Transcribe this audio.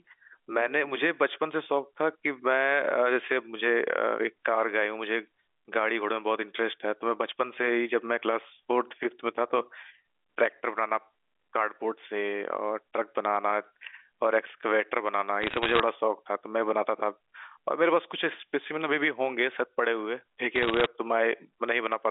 मैंने मुझे बचपन से शौक था कि मैं अ, जैसे मुझे अ, एक कार गाड़ी हूँ मुझे गाड़ी घोड़े में बहुत इंटरेस्ट है तो मैं बचपन से ही जब मैं क्लास फोर्थ फिफ्थ में था तो ट्रैक्टर बनाना कार्डबोर्ड से और ट्रक बनाना और एक्सकवेटर बनाना ये सब मुझे बड़ा शौक था तो मैं बनाता था और मेरे पास कुछ स्पेसिमेन अभी भी होंगे शायद पड़े हुए फेंके हुए अब तो मैं नहीं बना